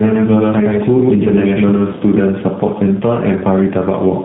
Nanyang Girls' High School International Students Support Centre and Pari Dedap Walk